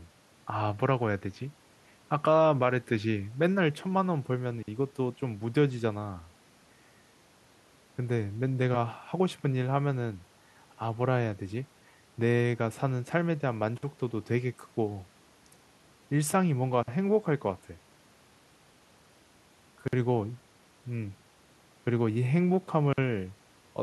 아, 뭐라고 해야 되지? 아까 말했듯이 맨날 천만 원 벌면 이것도 좀 무뎌지잖아. 근데 맨 내가 하고 싶은 일 하면은 아 뭐라 해야 되지? 내가 사는 삶에 대한 만족도도 되게 크고 일상이 뭔가 행복할 것 같아. 그리고 음 그리고 이 행복함을